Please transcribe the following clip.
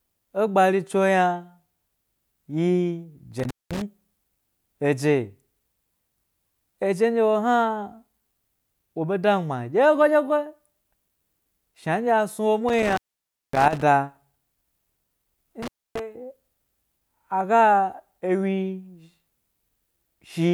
yna yi eje, eje ndye wo hna wo ɓe damgbma dye goi dye goi, shna ndye a snu wo muhni da, aga ewyi shi